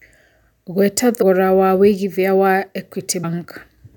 ngũeta thogora wa wĩigĩthĩa wa equity bank